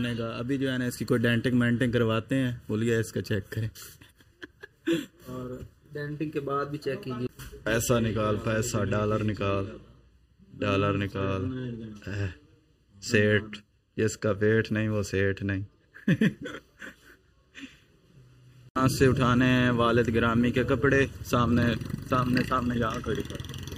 का अभी जो है ना इसकी कोई डेंटिंग मेंटिंग करवाते हैं बोलिए इसका चेक करें और डेंटिंग के बाद भी चेक कीजिए पैसा निकाल पैसा डॉलर निकाल डॉलर निकाल सेठ जिसका पेठ नहीं वो सेठ नहीं यहाँ से उठाने हैं वालद ग्रामी के कपड़े सामने सामने सामने यहाँ खड़ी